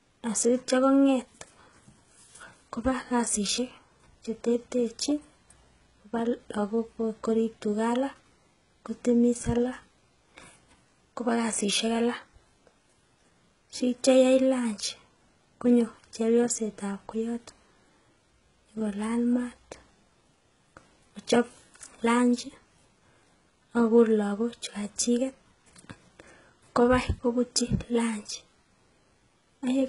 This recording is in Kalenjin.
asityo konget koba kasishek charterchin koba lokok kotib tugaa alak kotemis alak koba kasishek alak. Sityo koit lunchi konyo chepsosetab koyoton nyokolal maat kochop lunchi ak kokur lokok chuu kachimet kobai koburyo lunchi . Ak